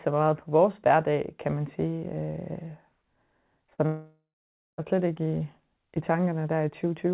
så meget på vores hverdag, kan man sige. Øh, så slet ikke i, i tankerne der i 2020.